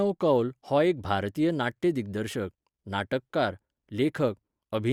कौल हो एक भारतीय नाट्य दिग्दर्शक, नाटककार, लेखक,